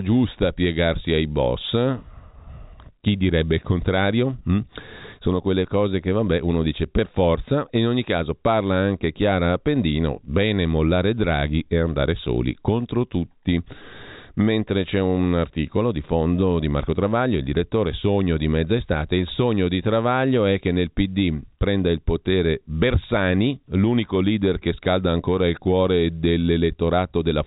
giusta piegarsi ai boss, chi direbbe il contrario? Mm? Sono quelle cose che, vabbè, uno dice per forza. in ogni caso parla anche Chiara Appendino, bene mollare Draghi e andare soli contro tutti mentre c'è un articolo di fondo di Marco Travaglio, il direttore Sogno di mezza estate, il sogno di Travaglio è che nel PD prenda il potere Bersani, l'unico leader che scalda ancora il cuore dell'elettorato della